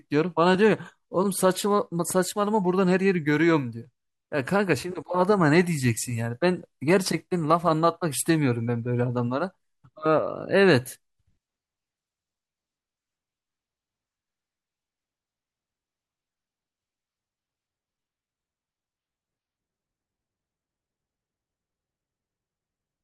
diyorum. Bana diyor ya, oğlum saçma, saçmalama buradan her yeri görüyorum diyor. Ya kanka şimdi bu adama ne diyeceksin yani? Ben gerçekten laf anlatmak istemiyorum ben böyle adamlara. Aa, evet.